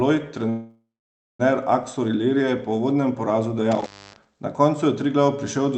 Ploj, trener Akson Ilirije, je po uvodnem porazu dejal: "Na koncu je Triglav prišel